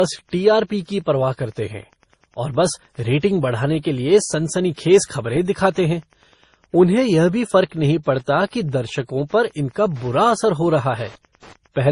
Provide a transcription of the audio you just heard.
बस टीआरपी की परवाह करते हैं और बस रेटिंग बढ़ाने के लिए सनसनीखेज़ खबरें दिखाते हैं, उन्हें यह भी फर्क नहीं पड़ता कि दर्शकों पर इनका बुरा असर हो रहा है। पहला